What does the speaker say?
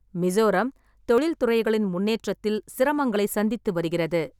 மிசோரம் தொழில்துறைகளின் முன்னேற்றத்தில் சிரமங்களைச் சந்தித்து வருகிறது.